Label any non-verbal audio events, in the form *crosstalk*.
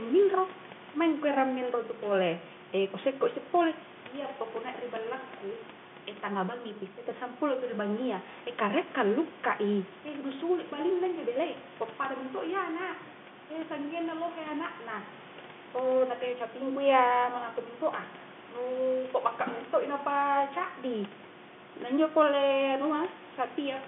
minro maingi ku erang minro intu pole *hesitation* ku sekko isse pole iyapa ku naik ri balla ku *hesitation* tangnga bangngi pi *hesitation* tette samplo pi ri bangngia *hesitation* karie ka lukka i eh nu sulu ballinna injo belei pappada mentoi anak *hesitation* sanggenna lohe anak na ouh nakke injo capngku iya mengaku mento'a ku pakbakka mentoi nampa caddi na injo pole anua sapia *hesitation*